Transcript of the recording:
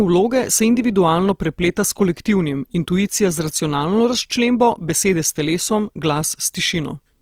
vloge se individualno prepleta s kolektivnim, intuicija z racionalno razčlembo, besede s telesom, glas s tišino.